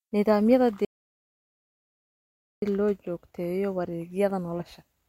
Nidaamyada loo joogteeyo wareegyada nolosha.